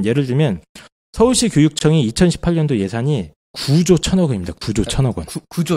예를 들면 서울시 교육청이 2018년도 예산이 9조 1 0 0 0억 원입니다 9조 1 0 0 0억원 9,